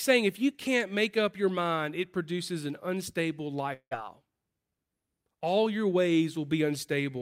saying if you can't make up your mind, it produces an unstable lifestyle. All your ways will be unstable